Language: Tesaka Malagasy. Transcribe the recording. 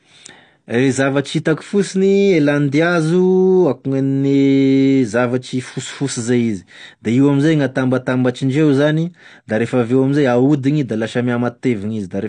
e zavatra hitako fosiny e landihazo akô gnan'ny zavatry fosifosy zay izy, da io amizay gn'atambatambatr'indreo zany da refa aveo amizay ahodigny da lasa mihamatevigny izy da